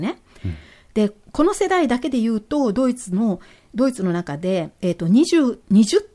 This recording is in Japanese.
ね。うん、でこの世代だけで言うとドイツのドイツの中で、えーと、